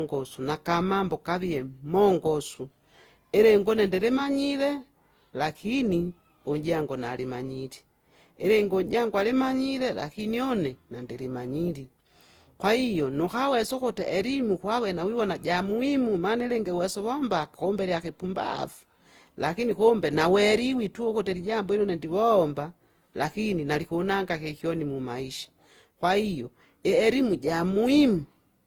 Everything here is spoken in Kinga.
vongosu nakamambbo kavie mongosu. Ilingi une ndilimanyire! lakini unjangu nalimanyiri. Ilingi umjangu alimanyire lakini une nadilimanyiri. Kwahiyo nukawesa ukuti elimu kwawe nawiwona jamuhimu maana ilingi uwesa uwombake kumbe lyakipumbafu, lakini kumbe naweliwi tu ukuti ilijmbo ili une ndivomba! lakini nalikunanga kikyoni mumaisha. Kwahiyo, ielimu jamuimu